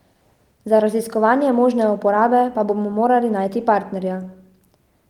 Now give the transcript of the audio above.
Za raziskovanje možne uporabe pa bomo morali najti partnerja.